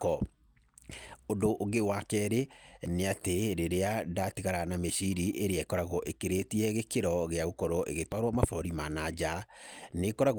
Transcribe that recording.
thoko. Ũndũ ũngĩ wa kerĩ, nĩ atĩ rĩrĩa ndatigara na mĩciri ĩrĩa ĩkoragwo ĩkĩrĩtie gĩkĩro gĩa gũkorwo ĩgĩtũarwo mabũrũri ma na nja, nĩ ĩkoragwo